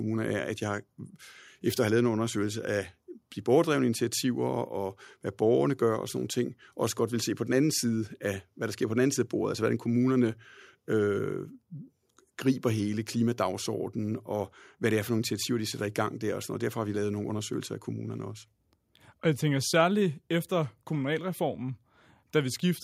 kommuner, er, at jeg efter at have lavet en undersøgelse af de borgerdrevne initiativer og hvad borgerne gør og sådan nogle ting, også godt vil se på den anden side af, hvad der sker på den anden side af bordet, altså hvordan kommunerne øh, griber hele klimadagsordenen, og hvad det er for nogle initiativer, de sætter i gang der og sådan noget. Derfor har vi lavet nogle undersøgelser af kommunerne også. Og jeg tænker særligt efter kommunalreformen, da vi skiftede